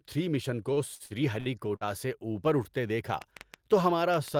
three mission کو Sriharikota سے اوپر اٹھتے دیکھا تو ہمارا سر فخر